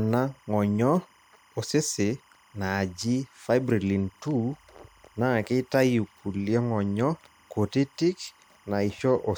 kuna ngonyo oseses naaji fibrillin 2 na keitayu kulie ng'onyo kutitik naisho